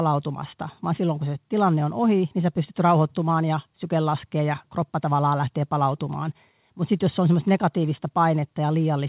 palautumasta, vaan silloin kun se tilanne on ohi, niin sä pystyt rauhoittumaan ja syke laskee ja kroppa tavallaan lähtee palautumaan. Mutta sitten jos on semmoista negatiivista painetta ja liiallista